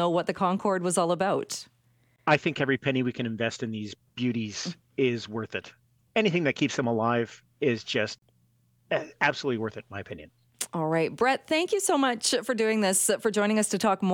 know what the Concorde was all about? I think every penny we can invest in these beauties is worth it. Anything that keeps them alive is just eh, absolutely worth it, in my opinion. All right, Brett, thank you so much for doing this, for joining us to talk